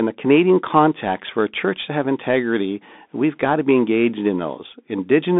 the Canadian context, for a church to have integrity, we've got to be engaged in those Indigenous